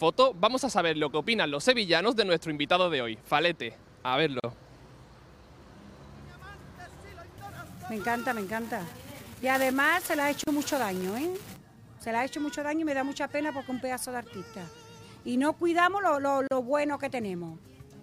foto vamos a saber lo que opinan los sevillanos de nuestro invitado de hoy, Falete. A verlo. Me encanta, me encanta. Y además se le ha hecho mucho daño, ¿eh? Se le ha hecho mucho daño y me da mucha pena porque es un pedazo de artista. Y no cuidamos lo, bueno que tenemos.